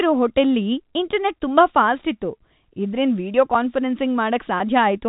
ಹೋಟೆಲ್ಲಿ internet ತುಂಬಾ fast ಇತ್ತು. ಇದ್ರಿಂದ್ ವಿಡಿಯೋ ಕಾನ್ಫರೆನ್ಸಿಂಗ್ ಮಾಡಕ್ ಸಾಧ್ಯ ಆಯ್ತು